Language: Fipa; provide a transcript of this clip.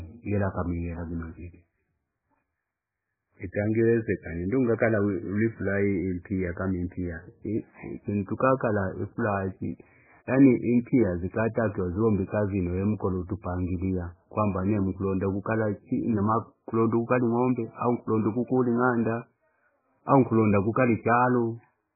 iyela kama iyela vino zili itangewekare ndungakala chani furaha impia kama impira zikatakiwa ziombe kazi ino wemukola utipangilia kwamba nemwi kulonda kukala utipandilia kwamba nemwi kulonda kukala chi ngulonda kukala ng'ombe au kukula ng'anda au kulonda kukala charo